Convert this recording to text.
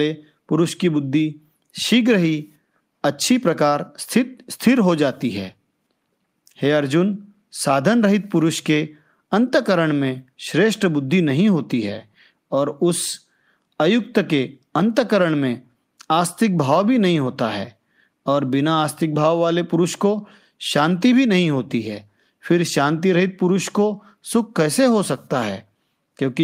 पुरुष की बुद्धि शीघ्र ही अच्छी प्रकार स्थित स्थिर हो जाती है हे अर्जुन साधन रहित पुरुष के अंतकरण में श्रेष्ठ बुद्धि नहीं होती है और उस अयुक्त के अंतकरण में आस्तिक भाव भी नहीं होता है और बिना आस्तिक भाव वाले पुरुष को शांति भी नहीं होती है फिर शांति रहित पुरुष को सुख कैसे हो सकता है क्योंकि